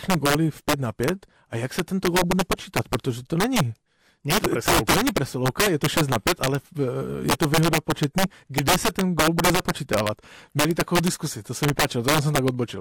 všechny góly v 5 na 5 a jak se tento gól bude počítat, protože to není nie je to presilovka. To, to není presilovka, je to 6 na 5, ale eh, je to výhoda početní, kde sa ten gol bude započítavať? Mieli takovou diskusi, to sa mi páčilo, to jen som tak odbočil.